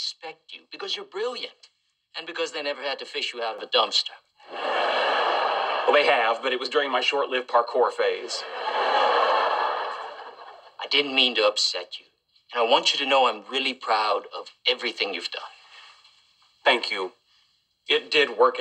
respect you because you're brilliant and because they never had to fish you out of a dumpster. Well, they have, but it was during my short lived parkour phase. I didn't mean to upset you, and I want you to know I'm really proud of everything you've done. Thank you. It did work